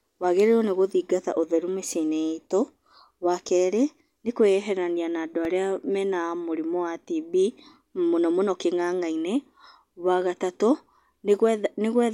wagĩrĩirwo nĩ gũthingata ũtheru mĩciĩ-inĩ itũ. Wakerĩ nĩ kwĩyeherania na andũ arĩa marĩ na murimũ wa TB mũno mũno kĩng'ang'a-inĩ. Wagatatũ nĩ gwetha